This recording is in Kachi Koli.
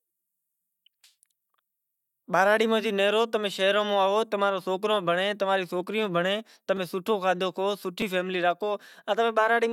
بہراڑی میں نیہرو تو شہر میں آوو تمارو سوکرو بھنڑے تماری سوکریوں بھنڑے تمیں سوٹھو کھادہو کھائو،